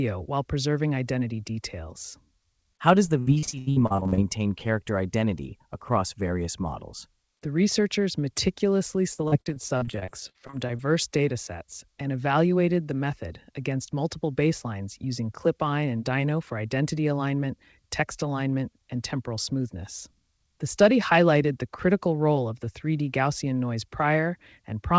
while preserving identity details. How does the VCD model maintain character identity across various models? The researchers meticulously selected subjects from diverse data sets and evaluated the method against multiple baselines using CLIP-I and Dino for identity alignment, text alignment, and temporal smoothness. The study highlighted the critical role of the 3D Gaussian noise prior and prompt